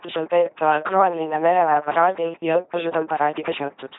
peetaval Kroonlinna mereväeparaadil ja õppused on paraadiga seotud.